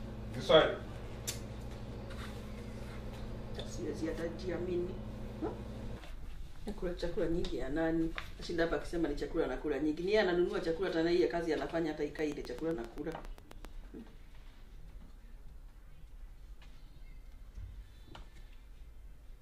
Sorry. Siwezi hata jiamini. Nakula chakula nyingi ya nani? ashinda hapa akisema ni chakula nakula nyingi. Ni yeye ananunua chakula tena hii kazi anafanya hata ikai ile chakula nakula.